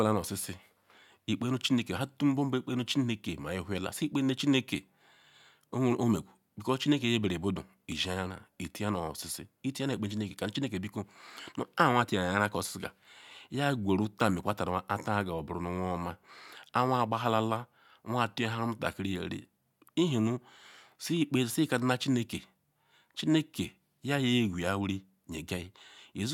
nu oshishi ikpenu chineke nha tunbom bukoenu chineke ma ihuhiala sikpenu chineke owerukpomagu because chineke buya buribudu isheanyara izia nu oshishi itiala ekpenu chineke ika nu chineke obiko nu kpa anwa tayara eanyara ke oshishi ka nu yaqwuru taa mekpwataru anwa nu kpo taa nyo oburo anwaoma anwa kpa gaha lala onwa tuya nhu omutakiri nyeri ihe nu si ekpe si ekanena chineke, chineke yayegweya wuri yegayi